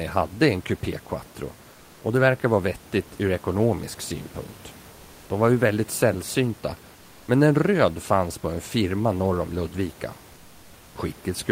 hade en Coupé Quattro och det verkar vara vettigt ur ekonomisk synpunkt. De var ju väldigt sällsynta men en röd fanns på en firma norr om Ludvika. Skicket skulle